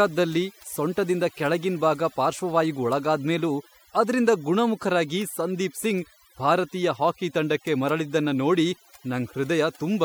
ಅಪಘಾತ್ದಲ್ಲಿ ಸೊಂಟದಿಂದ ಕೆಳಗಿನ್ ಭಾಗ ಪಾರ್ಶ್ವವಾಯುಗ್ ಒಳಗಾದ್ಮೇಲೂ ಅದ್ರಿಂದ ಗುಣಮುಖರಾಗಿ ಸಂದೀಪ್ ಸಿಂಗ್ ಭಾರತೀಯ ಹಾಕಿ ತಂಡಕ್ಕೆ ಮರಳಿದ್ದನ್ನ ನೋಡಿ ನಂಗ್ ಹೃದಯ ತುಂಬ್